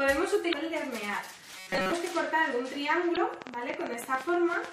Podemos utilizar papel de hornear. Tenemos que cortar un triángulo, ¿vale? Con esta forma